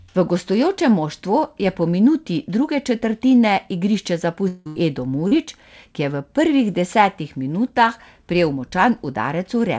V gostujočem moštvu je po minuti druge četrtine igrišče zapustil Edo Murić, ki je v prvih desetih minutah prejel močan udarec v